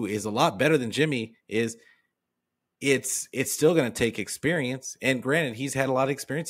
is a lot better than Jimmy, is it's it's still going to take experience. And granted, he's had a lot of experience.